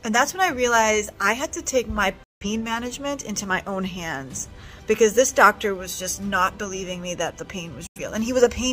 And that's when I realized I had to take my pain management into my own hands because this doctor was just not believing me that the pain was real. And he was a pain